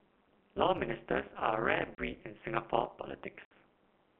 Law Ministers are a rare breed in Singapore politics